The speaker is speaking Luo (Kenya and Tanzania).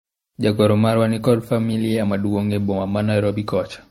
jagoro marwa niko familia maduong' e boma ma Nairobi kocha